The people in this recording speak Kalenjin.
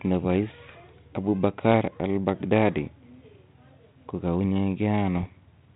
nebo Is Abu Bakr al-Baghdadi kogaunyenge ano?